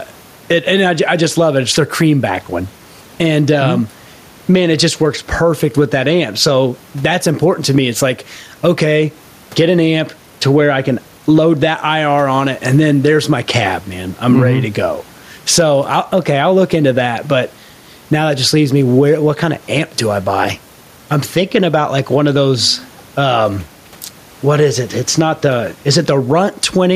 it, and I, I just love it. It's their cream back one. And mm-hmm. um, mm-hmm. man, it just works perfect with that amp. So that's important to me. It's like, okay, get an amp to where I can load that IR on it. And then there's my cab, man. I'm mm-hmm. ready to go. So, I'll, okay, I'll look into that. But now that just leaves me where, what kind of amp do I buy? I'm thinking about like one of those, um, what is it? It's not the is it the Runt twenty